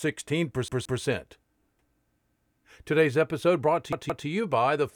16%. Today's episode brought to you by the